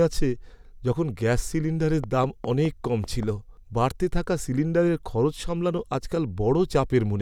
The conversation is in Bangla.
আছে, যখন গ্যাস সিলিণ্ডারের দাম অনেক কম ছিল। বাড়তে থাকা সিলিণ্ডারের খরচ সামলানো আজকাল বড় চাপের মনে